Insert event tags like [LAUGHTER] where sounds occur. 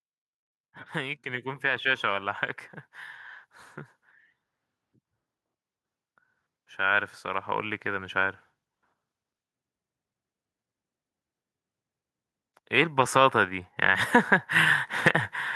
[LAUGHS] يمكن يكون فيها شاشة ولا حاجة مش عارف الصراحة قول لي كده مش عارف ايه البساطة دي يعني [LAUGHS]